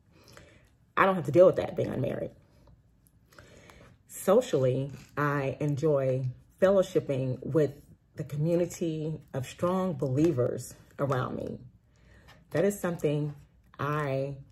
I don't have to deal with that being unmarried socially, I enjoy fellowshipping with the community of strong believers around me. That is something I